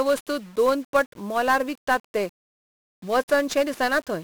वस्तू दोनपट मोलार विकतात ते. वचनशेंच दिसना थंय.